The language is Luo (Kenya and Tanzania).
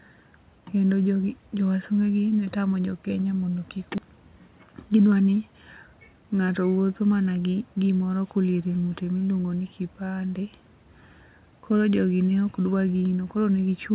kendo jogi jowasungegi ne tamo jo Kenya mondo kik gidwani nga'to wutho mana gi gimoro ma oliero e ngu'te ma iluongi ni kipande koro jogi ne okdwa gino koro negichung'